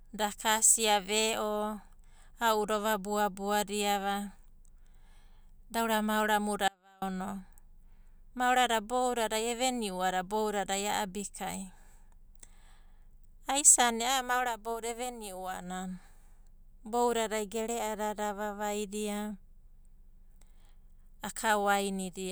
daka asia ve'o, ao'uda ova buabua diava, daura moaramuda vaono. Maorada boudadai eveniu a'anadada boudadai a'abikai. Aisania a'a moarada boudadai eveniu a'ana boudadai gere'adada avavaida, akaoainidia